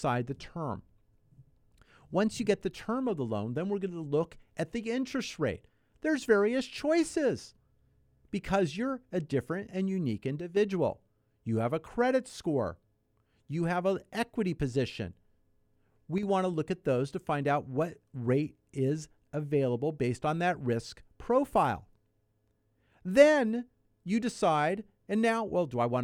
decide the term. Once you get the term of the loan, then we're going to look at the interest rate. There's various choices because you're a different and unique individual. You have a credit score, you have an equity position. We want to look at those to find out what rate is available based on that risk profile. Then you decide, and now, well, do I want